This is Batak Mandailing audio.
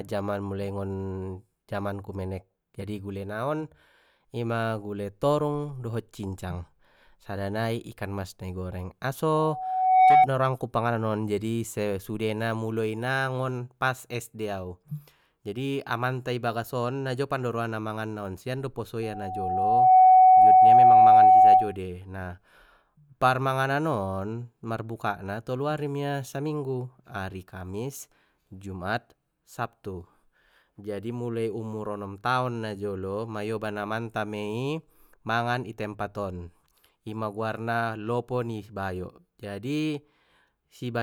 jaman mulai ngon jamanku menek jadi gule na on ima gule torung dohot cincang sada nai ikan mas na i goreng aso jop na roangku panganon on jadi sudena muloi na ngon pas es de au jadi amanta i bagas on na jop an do roa na mangan na on sian do poso ia najolo giot nia memang mangan i sajo dei nah, parmanganan on marbuka na tolu ari mia saminggu ari kamis jumat sabtu, jadi muloi umur onom taon najolo ma ioban amanta mei mangan i tempat on ima goarna lopo ni si bayok jadi si